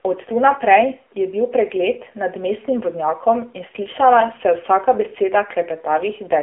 Od tu naprej je bil pregled nad mestnim vodnjakom in slišala se je vsaka beseda klepetavih